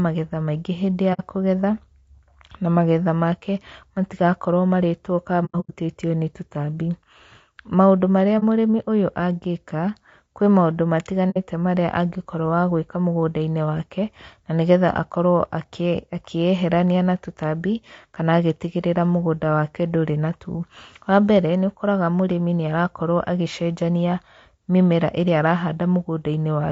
magetha maingĩ hĩndĩ ya kũgetha, na magetha make matigakorwo marĩtwo ka mahũtĩtio nĩ tũtambi. Maũndũ marĩa mũrĩmi ũyũ angĩka, kwĩ maũndũ matiganĩte marĩa angĩkorwo wagwĩka mũgũnda-inĩ wake, na nĩgetha akorwo akĩ akĩyeherania na tũtambi, kana agĩtigĩrĩra mũgũnda wake ndũrĩ natuo, wa mbere, nĩ ũkoraga mũrĩmi nĩ arakorwo agĩcenjania mĩmera ĩrĩa arahanda mũgũnda-inĩ